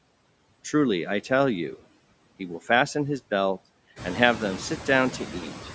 Truly, I tell you, he will fasten his belt and have them sit down to eat,